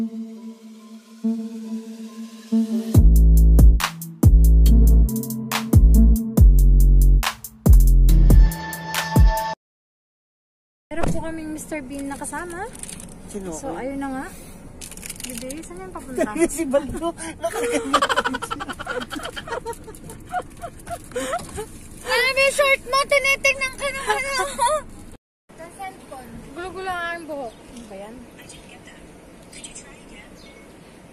Meron po kaming Mr. Bean na kasama. Sino so, ayun na nga. Bebe, saan yung papunta? si Baldo. Nakaganyan. Ano ba short mo? Tinitignan ka ng ano? Ang cellphone. Gulo-gulo nga ang buhok. Ano ba yan?